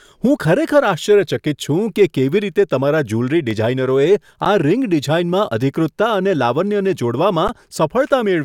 હું ખરેખર આશ્ચર્યચકિત છું કે કેવી રીતે તમારા જ્વેલરી ડિઝાઇનરોએ આ રીંગ ડિઝાઇનમાં અધિકૃતતા અને લાવણ્યને જોડવામાં સફળતા મેળવી